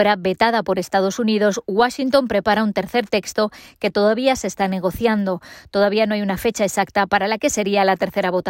fuera vetada por Estados Unidos, Washington prepara un tercer texto que todavía se está negociando. Todavía no hay una fecha exacta para la que sería la tercera